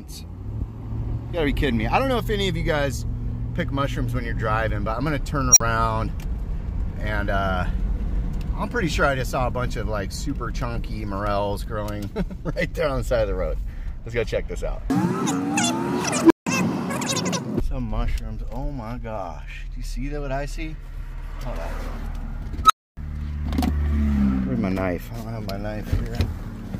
You gotta be kidding me. I don't know if any of you guys pick mushrooms when you're driving, but I'm gonna turn around and uh, I'm pretty sure I just saw a bunch of like super chunky morels growing right there on the side of the road. Let's go check this out. Some mushrooms, oh my gosh. Do you see that what I see? Oh, Where's my knife? I don't have my knife here